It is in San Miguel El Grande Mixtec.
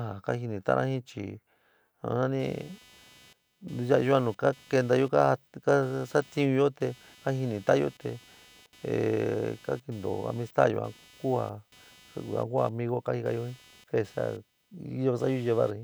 ja ka jɨni ta'ana jɨn chi nani ya'a yuaán nu ka keentayo ka sa'atɨúnyo te ka jɨ ta'ányo te te ka kentoó amistáyo yuan ku amigo ka jɨkayó jɨn ntesa iyo sa'ayo llevar jɨn.